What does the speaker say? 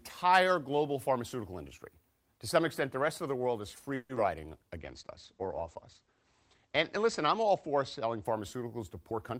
entire global pharmaceutical industry. To some extent, the rest of the world is free riding against us or off us. And, and, listen, I'm all for selling pharmaceuticals to poor countries